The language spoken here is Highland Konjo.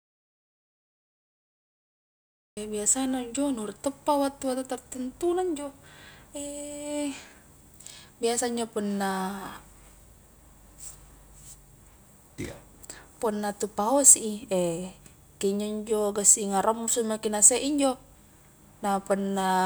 biasana njo nu rie toppa wattu-wattu tertentuna njo, biasa njo punna attu pahosi i eh kunjo njo gassing a rammusu maki nasie injo, napunna